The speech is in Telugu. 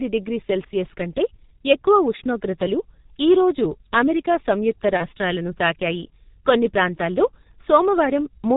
డిగ్రీ సెల్సియస్ కంటే ఎక్కువ ఉష్ణోగ్రతలు ఈ రోజు అమెరికా సంయుక్త రాష్ట్రాలను తాకాయి, కొన్ని ప్రాంతాల్లో సోమవారం